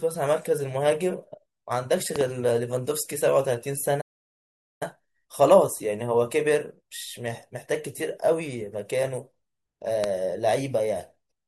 مثلا على مركز المهاجم ما عندكش غير ليفاندوفسكي 37 سنة خلاص يعني هو كبر مش مح- محتاج كتير قوي مكانه آه لعيبة يعني